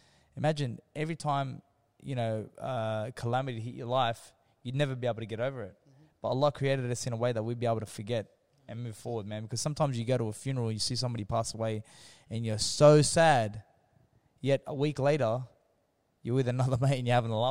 imagine every time you know uh, calamity hit your life, you'd never be able to get over it. Mm-hmm. But Allah created us in a way that we'd be able to forget and move forward, man. Because sometimes you go to a funeral, you see somebody pass away, and you're so sad. Yet a week later, you're with another mate and you're having a laugh